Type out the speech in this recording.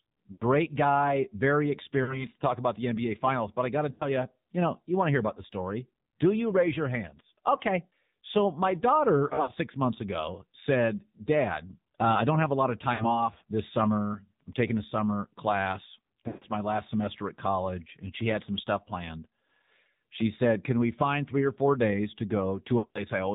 great guy, very experienced to talk about the NBA Finals. But I got to you, you know, you want to hear about the story. Do you raise your hands? Okay. So my daughter, about six months ago, said, Dad, uh, I don't have a lot of time off this summer. I'm taking a summer class. Then my last semester at college, and she had some stuff planned. She said, Can we find three or four days to go to a place I always